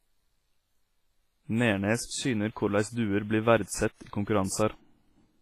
Nernes syner korleis duer blir verdsett i konkurransar.